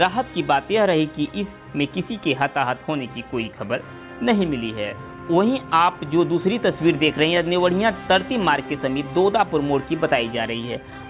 राहत की बात यह रही कि इसमें किसी के हताहत होने की कोई खबर नहीं मिली है वहीं आप जो दूसरी तस्वीर देख रहे हैं नेवड़िया तरती मार्ग के समीप दोदापुर मोड़ की बताई जा रही है